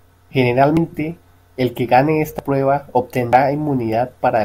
Generalmente, el que gane esta prueba obtendrá inmunidad para